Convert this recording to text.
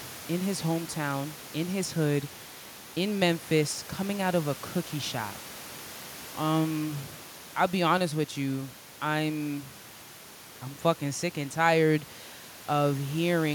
in his hometown, in his hood, in Memphis, coming out of a cookie shop. Um, I'll be honest with you, I'm I'm fucking sick and tired of hearing